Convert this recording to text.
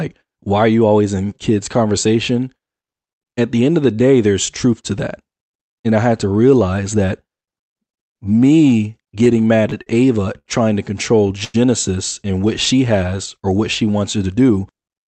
why are you always in kids conversation at the end of the day there's truth to that and i had to realize that me getting mad at Ava trying to control Genesis and what she has or what she wants her to do